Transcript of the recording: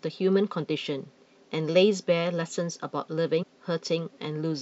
the human condition and lays bare lessons about living hurting and